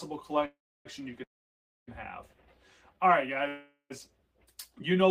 collection you can have. All right, guys. You know